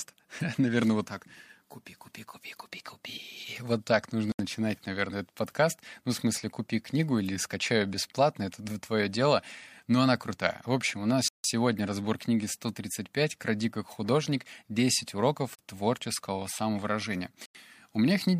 наверное, вот так. Купи, купи, купи, купи, купи. Вот так нужно начинать, наверное, этот подкаст. Ну, в смысле, купи книгу или скачай ее бесплатно, это твое дело, но она крутая. В общем, у нас сегодня разбор книги 135 «Кради как художник. 10 уроков творческого самовыражения». У меня их не